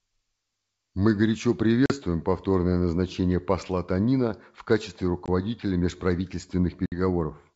Мы горячо приветствуем повторное назначение посла Танина в качестве руководителя межправительственных переговоров.